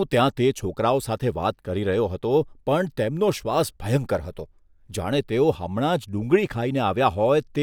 ત્યાં તે છોકરાઓ સાથે વાત કરી રહ્યો હતો પણ તેમનો શ્વાસ ભયંકર હતો. જાણે તેઓ હમણાં જ ડુંગળી ખાઈને આવ્યાં હોય,